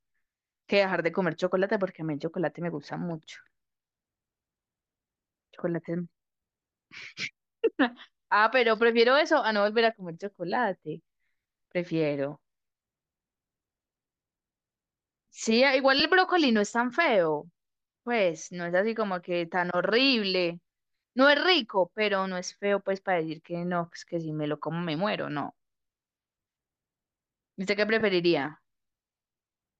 que dejar de comer chocolate porque a mí el chocolate me gusta mucho. Chocolate. es- Ah, pero prefiero eso a no volver a comer chocolate. Prefiero. Sí, ah, igual el brócoli no es tan feo, pues no es así como que tan horrible. No es rico, pero no es feo pues para decir que no, pues que si me lo como me muero, no. ¿Usted qué preferiría?